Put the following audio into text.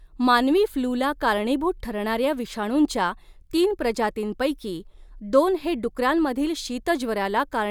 मानवी फ्लूला कारणीभूत ठरणाऱ्या विषाणूंच्या तीन प्रजातींपैकी दोन हे डुकरांमधील शीतज्वराला